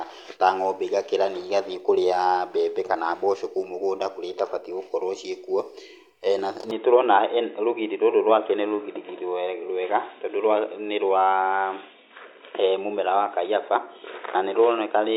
ta ng'ombe igakĩrania igathiĩ kũrĩa mbembe kana mboco kũu mũgũnda kũrĩa itabatiĩ gũkorwo ciĩkuo. Na nĩ tũrona rũgiri rũrũ rwake nĩ rũgiri rwega tondũ rwa nĩ rwa mũmera wa kaiyaba, na nĩ rũroneka nĩ